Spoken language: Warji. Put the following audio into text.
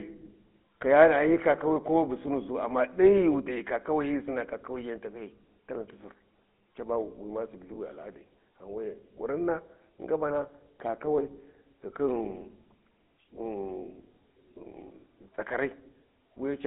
kafani kakawi hyi kowini bu sinu ʒu ammadai ɗin ghi wu t’ayi kakawi ye sinna ka kawi hyi ya tahyiyai taaghun ti sir ca ba wilthi wi al’aai ghan we’e ƙurrina ndaɓana kakawai ghu khin tsakarai wuya